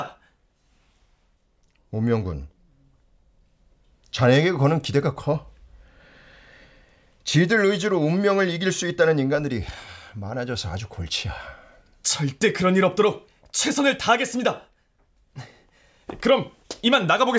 오명군, 자네에게 거는 기대가 커. 지들 의지로 운명을 이길 수 있다는 인간들이 많아져서 아주 골치야. 절대 그런 일 없도록 최선을 다하겠습니다. 그럼 이만